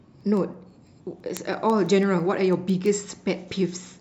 no all general what are your biggest pet peeves